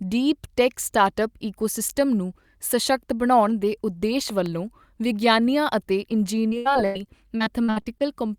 deep tech startup ecosystem ਨੂੰ ਸਸ਼ਕਤ ਬਣਾਉਣ ਦੇ ਉਦੇਸ਼ ਵਲੋਂ ਵਿਗਿਆਨੀਆਂ ਅਤੇ ਇੰਜੀਨੀਅਰਾਂ ਲਈ ਮੈਥਮੇਟਿਕਲ